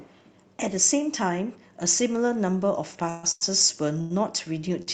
at the same time a similar number of passes were not renewed